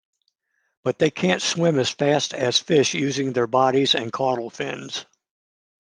But they can't swim as fast as fish using their bodies and caudal fins.